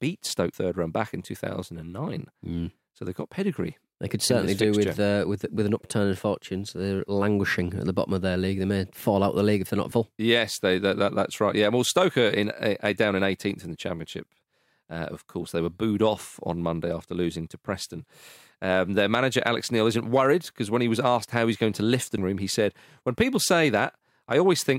beat Stoke third round back in 2009. Mm. So they've got pedigree. They could certainly do with, uh, with with an upturn in fortunes. they're languishing at the bottom of their league. They may fall out of the league if they're not careful. Yes, they, that, that, that's right. Yeah, well, Stoke are in, a eh, eh, down in 18th in the Championship. Uh, of course, they were booed off on Monday after losing to Preston. Um, their manager, Alex Neil, isn't worried because when he was asked how he's going to lift the room, he said, When people say that, I always think,